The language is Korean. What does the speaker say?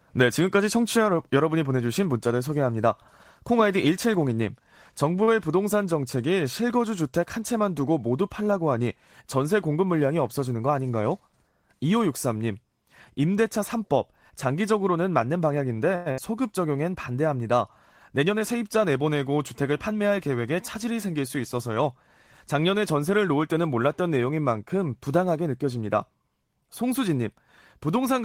네, 지금까지 청취자 여러분이 보내주신 문자를 소개합니다. 콩아이디 1702님, 정부의 부동산 정책이 실거주 주택 한 채만 두고 모두 팔라고 하니 전세 공급 물량이 없어지는 거 아닌가요? 2563님, 임대차 3법, 장기적으로는 맞는 방향인데 소급 적용엔 반대합니다. 내년에 세입자 내보내고 주택을 판매할 계획에 차질이 생길 수 있어서요. 작년에 전세를 놓을 때는 몰랐던 내용인 만큼 부당하게 느껴집니다. 송수진님, 부동산